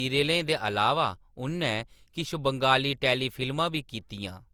सीरियलें दे अलावा, उʼनैं किश बंगाली टेली-फिल्मां बी कीतियां।